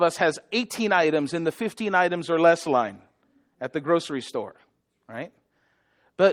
us has 18 items in the 15 items or less line at the grocery store, right?